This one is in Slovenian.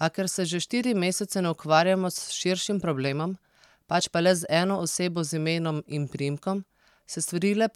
A ker se že štiri mesece ne ukvarjamo s širšim problemom, pač pa le z eno osebo z imenom in priimkom, se stvari le